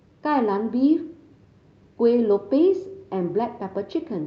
Kai Lan Beef Kuih Lopes and Black Pepper Chicken